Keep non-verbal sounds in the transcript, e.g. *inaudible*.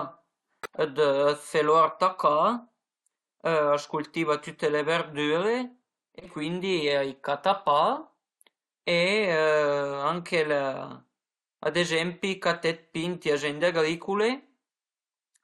dë fe l'ort a ca, a s'cultiva tüte le verdüre e cuindi a i cata pa, *hesitation* anche ad ezempi caté d'pi ënt i aziende agricüle